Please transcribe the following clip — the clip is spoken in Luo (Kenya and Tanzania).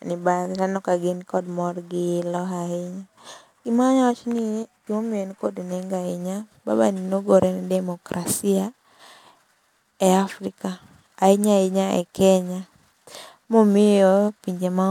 ni bang'e. Aneno ka gin gi kod mor gi ilo ahinya. Gima anyalo wacho niya gima omiyo en kod nengo ahinya Baba ni nogore ne demokrasia e Afrika, ahinya ahinya e Kenya momiyo pinje